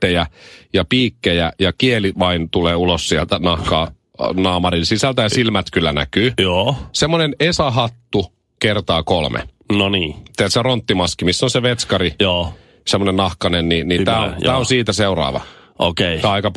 ja piikkejä ja kieli vain tulee ulos sieltä nahkaa naamarin sisältä ja silmät kyllä näkyy. Joo. Semmoinen Esa-hattu kertaa kolme. No niin. Teet se ronttimaski, missä on se vetskari. Joo. Semmoinen nahkanen, niin, niin tämä on, on siitä seuraava. Okei. Okay. Tämä on aika